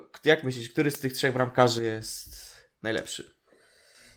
Jak myślisz, który z tych trzech bramkarzy jest najlepszy?